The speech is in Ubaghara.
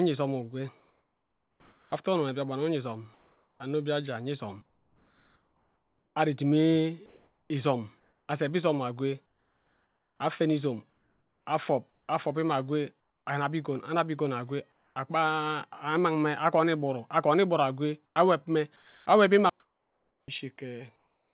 uya isom igwe after anun nne mbiakpan uya isom anno obie ajah aya isam ari idimi isom azab isom akwe afene izom afob afob akwe anub igun anab igun awe akpa annang amang mme agun igburu agun igburu akwe awom me awobi mma ishighe